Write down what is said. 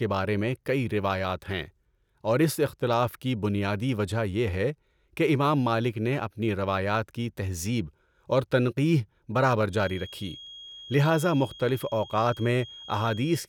کے بارے میں کئی روایات ہیں اور اس اختلاف کی بنیادی وجہ یہ ہے کہ امام مالک نے اپنی روایات کی تہذیب اور تنقیح برابر جاری رکھی، لہذا مختلف اوقات میں احادیث